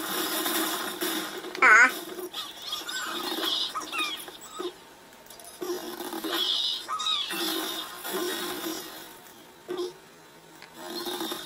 Alright,